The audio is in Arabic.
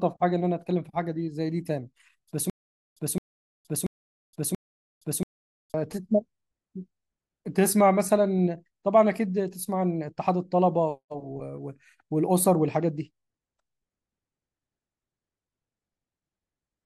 ألطف حاجة إن أنا أتكلم في حاجة دي زي دي تاني بس تسمع مثلا طبعا اكيد تسمع عن اتحاد الطلبه و- و- والاسر والحاجات دي